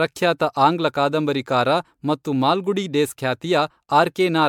ಪ್ರಖ್ಯಾತ ಆಂಗ್ಲ ಕಾದಂಬರಿಕಾರ ಮತ್ತು ಮಾಲ್ಗುಡಿ ಡೇಸ್ ಖ್ಯಾತಿಯ ಆರ್ ಕೆ